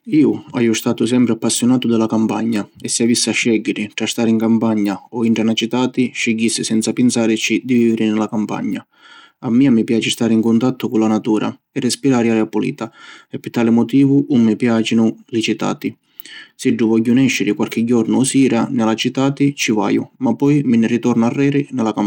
Iu haiu statu sempri appassionatu di la campagna e si avissi a scegghiri tra stari in campagna o intra na citati, scigghissi senza pinsarici di viviri ni la campagna. A mia mi piaci stari in cuntattu cu la natura e respirari aria pulita e pi tali motivu ‘un mi piacinu li citati. Siddu vogghiu nesciri quarchi jornu o sira, ni la citati, ci vaju ma poi mi ni ritornu arreri ni la